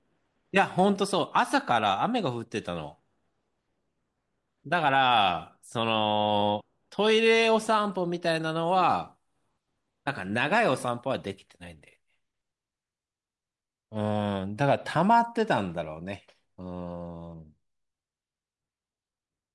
いや、ほんとそう、朝から雨が降ってたの。だから、その、トイレお散歩みたいなのは、なんか長いお散歩はできてないんで。うーん、だから溜まってたんだろうね。うーん。